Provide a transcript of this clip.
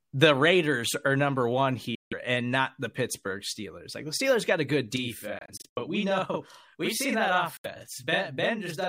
the Raiders are number one here and not the Pittsburgh Steelers. Like the Steelers got a good defense, but we know we've seen that offense. Ben, ben just doesn't